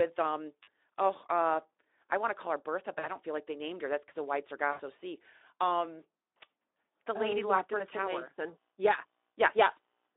with um oh uh I want to call her Bertha, but don't feel like they named her. That's because of Wide Sargasso Sea. Um the oh, lady locked in the tower. Mason. Yeah. Yes. Yeah.